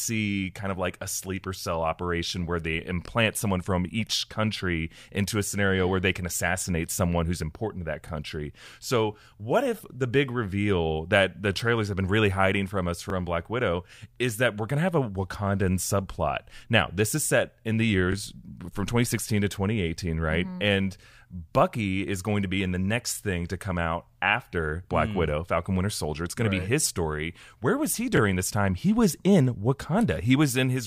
see kind of like a sleeper cell operation where they implant someone from each country into a scenario where they can assassinate someone who's important to that country. So, what if the big reveal that the trailers have been really hiding from us from Black Widow is that we're going to have a Wakandan subplot? Now, this is set in the years from 2016 to 2018, right? Mm-hmm. And Bucky is going to be in the next thing to come out after Black mm. Widow, Falcon Winter Soldier. It's going right. to be his story. Where was he during this time? He was in Wakanda. He was in his